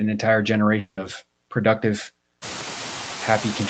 an entire generation of productive, happy,